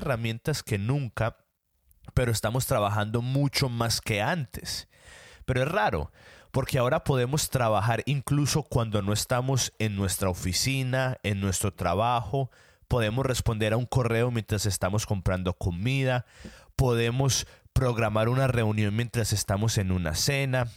herramientas que nunca pero estamos trabajando mucho más que antes. Pero es raro, porque ahora podemos trabajar incluso cuando no estamos en nuestra oficina, en nuestro trabajo, podemos responder a un correo mientras estamos comprando comida, podemos programar una reunión mientras estamos en una cena,